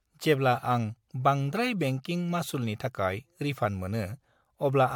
जेब्ला आं बांद्राय बेंकिं मासुलनि थाखाय रिफान्ड मोनो अब्ला